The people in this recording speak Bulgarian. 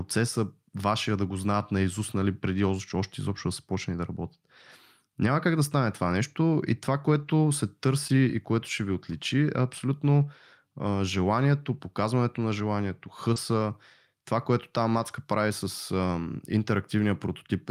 процеса вашия да го знаят на изус, нали, преди още изобщо да са почнали да работят. Няма как да стане това нещо и това, което се търси и което ще ви отличи е абсолютно а, желанието, показването на желанието, хъса, това, което тази мацка прави с а, интерактивния прототип,